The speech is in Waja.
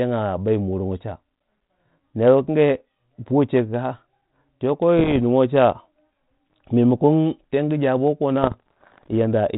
bengya bai momoro cha ner wu kinge puwei chegu kin a tu yoko yi ningu wei cha memakon tengu jabo yi yanda